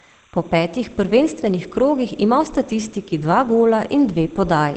Po petih prvenstvenih krogih ima v statistiki dva gola in dve podaji.